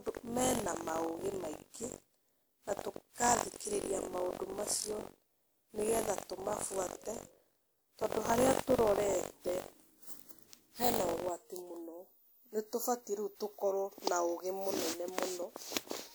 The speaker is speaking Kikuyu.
mena maũgĩ maingĩ, na tũgathikĩrĩria maũndũ macio nĩgetha tũmabuate, tondũ harĩa tũrorete hena ũgwati mũno. Nĩtũbatiĩ rĩu tũkorwo na ũgĩ mũnene mũno,